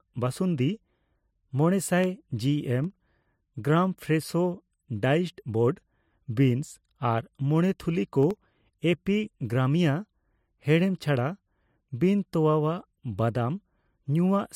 ᱵᱟᱥᱩᱱᱫᱤ, 500 GM, gram Fresho diced broad beans ᱟᱨ ᱢᱚᱲᱮ ᱛᱷᱩᱞᱤ ᱠᱚ ᱮᱯᱤᱜᱟᱢᱤᱭᱟ ᱦᱮᱸᱲᱮᱢ ᱪᱷᱟᱲᱟ ᱵᱤᱱᱼᱛᱚᱣᱟᱭᱟᱜ ᱵᱟᱫᱟᱢ ᱧᱩᱭᱟᱜ